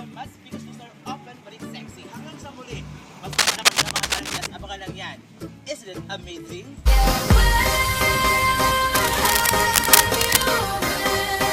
Mas Pinos Loser Open Balik Sexy. Hanggang sa muli, mas kapalaman pala mga challenges. Abangan lang yan. Isn't it amazing?